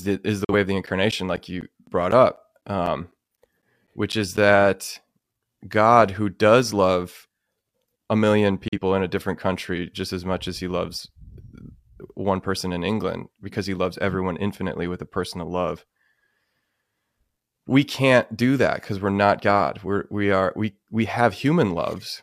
the is the way of the incarnation, like you brought up, um, which is that God who does love a million people in a different country just as much as he loves one person in England because he loves everyone infinitely with a personal love. We can't do that because we're not God. We're we are we we have human loves,